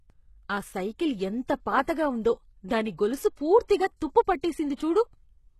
ఆ సైకిల్ ఎంత పాతగా ఉందో, దాని గొలుసు పూర్తిగా తుప్పు పట్టేసింది చూడు.